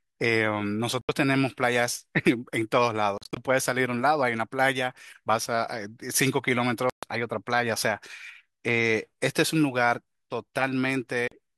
Eh, um, nosotros tenemos playas en todos lados. Tú puedes salir a un lado, hay una playa, vas a eh, cinco kilómetros, hay otra playa, o sea. Eh, este es un lugar totalmente